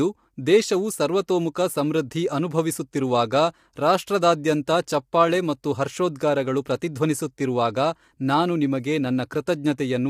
ದೇಶವು ಸರ್ವತೋಮುಖ ಸಮೃದ್ಧಿ ಅನುಭವಿಸುತ್ತಿರುವಾಗ, ರಾಷ್ಟ್ರದಾದ್ಯಂತ ಚಪ್ಪಾಳೆ ಮತ್ತು ಹರ್ಷೋದ್ಗಾರಗಳು ಪ್ರತಿಧ್ವನಿಸುತ್ತಿರುವಾಗ, ನಾನು ನಿಮಗೆ ನನ್ನ ಕೃತಜ್ಞತೆಯನ್ನು